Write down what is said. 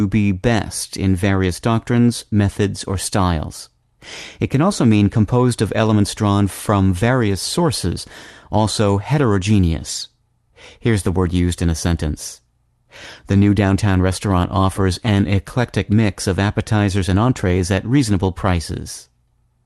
be best in various doctrines, methods, or styles. It can also mean composed of elements drawn from various sources, also heterogeneous. Here's the word used in a sentence. The new downtown restaurant offers an eclectic mix of appetizers and entrees at reasonable prices.